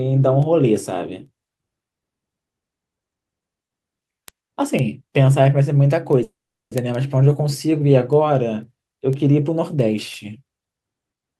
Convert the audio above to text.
em dar um rolê, sabe? Assim, pensar que vai ser muita coisa, né? Mas pra onde eu consigo ir agora, eu queria ir pro Nordeste.